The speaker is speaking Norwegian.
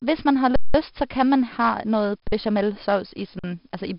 Hvis man har lyst, så kan man ha noe bechamelsaus i, sånn altså i